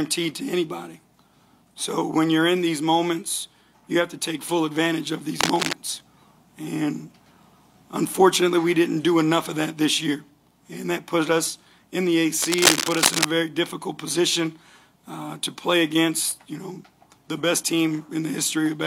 guaranteed to anybody. So when you're in these moments, you have to take full advantage of these moments. And unfortunately, we didn't do enough of that this year. And that put us in the eighth seed and put us in a very difficult position uh, to play against, you know, the best team in the history of